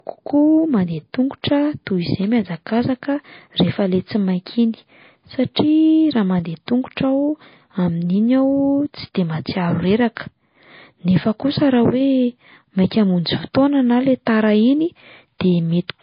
kokoa mandeha tongotra toy izay mihazakazaka rehefa le tsy maika iny satria raha mandeha tongotra aho amin'iny aho tsy de mahatsiaro reraka, nefa kosa raha hoe maika hamonjy fotoana na le tara iny de mety